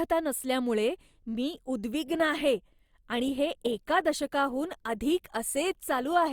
नसल्यामुळे मी उद्विग्न आहे आणि हे एका दशकाहून अधिक असेच चालू